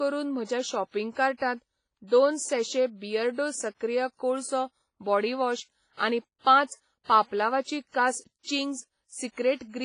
करून म्हज्या शॉपिंग कार्टांत दोन सैैशे बियर्डो सक्रिय कोळसो बॉडीवॉश आनी पांच पापलांवाची कास चिंग्स सिक्रेट